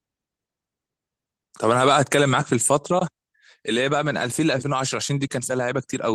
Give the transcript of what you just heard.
طب انا بقى هتكلم معاك في الفتره اللي هي بقى من 2000 ل 2010 عشان دي كان فيها لعيبه كتير قوي